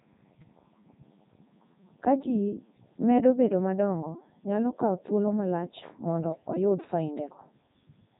Ka ji medo bedo madongo, nyalo kawo thuolo malach mondo oyud faindego.